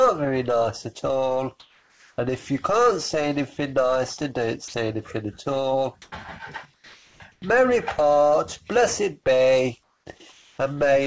not very nice at all. And if you can't say anything nice, then don't say anything at all. Merry part, blessed be, and may